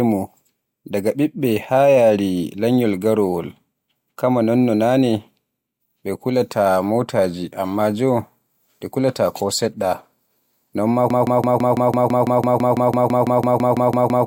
altine haa yaari jummare bimbi mi yaha lumo, daga bimbi yarin nyalauma